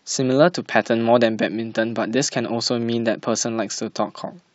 similar to pattern more than badminton but this can also mean that person likes to talk cock